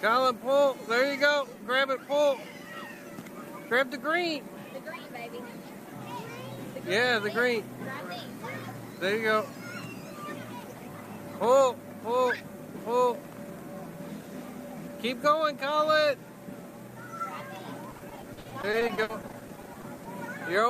Collin, pull. There you go. Grab it, pull. Grab the green. The green, baby. The green, yeah, the green. green. There you go. Pull, pull, pull. Keep going, Collin. There you go. You're